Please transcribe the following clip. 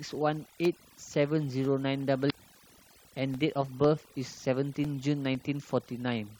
one eight seven zero nine W and date of birth is seventeen June nineteen fourteen nine